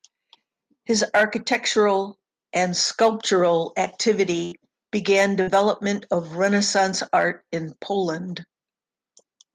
His architectural and sculptural activity began development of renaissance art in Poland.